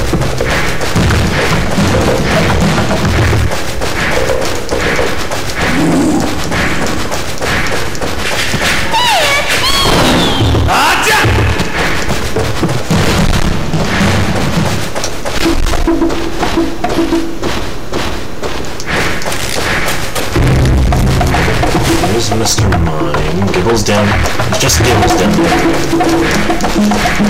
just down here.